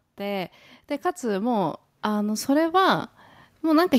てでかつもうあのそれはもうなんか